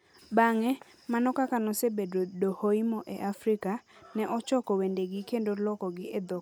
Bang'e, mana kaka nosebedo Dohoimo e Afrika, ne ochoko wendegi kendo lokogi e dhok